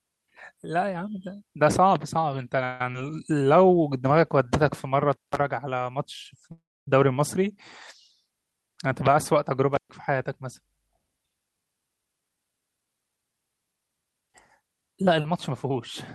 لا يا عم ده ده صعب صعب انت يعني لو دماغك ودتك في مرة تتفرج على ماتش في الدوري المصري هتبقى أسوأ تجربة في حياتك مثلا لا الماتش ما فيهوش